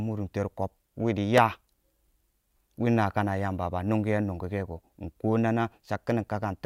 mʊrrʊn tər kɔb wɪdɪ ya wɪɪn na kə na yamba ba nungngure nungngu kɛkɔ ingkɔɔ nana shakkinin kakan